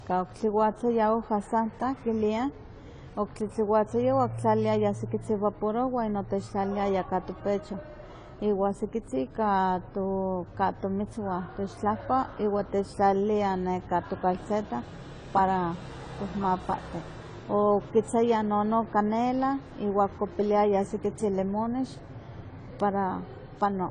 okitliwatzayah hoja santa kiliah, okitlitliwatzayah iwa okitlaliliaya sekitzin vaporú iwa otechtlaliliaya ka topecho, iwa sikitzi ka ka tometzwa, tokechtlahpa iwa techtlaliliah neka tokalceta para pues ma pahti. O oketzaya nono kanela iwa copiliayah sekitzi limonex para ma pano